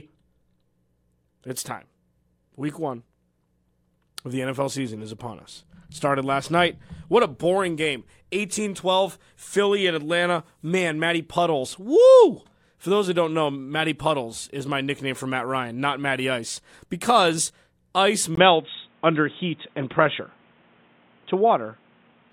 It's time. Week one of the NFL season is upon us. Started last night. What a boring game. 18 12, Philly and Atlanta. Man, Matty Puddles. Woo! For those who don't know, Matty Puddles is my nickname for Matt Ryan, not Matty Ice, because ice melts under heat and pressure to water.